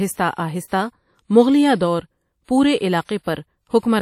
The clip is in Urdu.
آہستہ آہستہ مغلیہ دور پورے علاقے پر حکمران